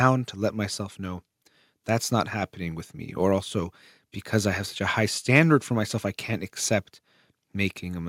down to let myself know that's not happening with me. Or also because I have such a high standard for myself, I can't accept making a